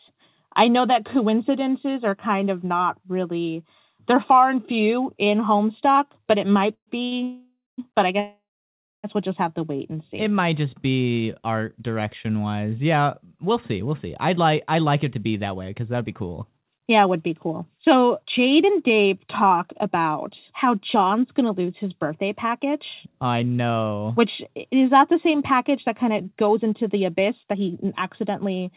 I know that coincidences are kind of not really they're far and few in Homestuck. but it might be, but I guess we'll just have to wait and see. It might just be art direction wise. Yeah, we'll see. We'll see. I'd like I'd like it to be that way cuz that'd be cool. Yeah, would be cool. So Jade and Dave talk about how John's going to lose his birthday package. I know. Which is that the same package that kind of goes into the abyss that he accidentally